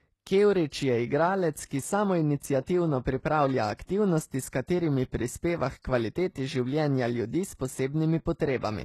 Kevrić je igralec, ki samoiniciativno pripravlja aktivnosti, s katerimi prispeva h kvaliteti življenja ljudi s posebnimi potrebami.